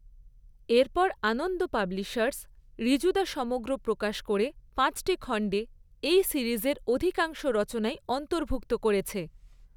এরপর আনন্দ পাবলিশার্স 'ঋজুদা সমগ্র' প্রকাশ করে পাঁচটি খণ্ডে এই সিরিজের অধিকাংশ রচনাই অন্তর্ভুক্ত করেছে।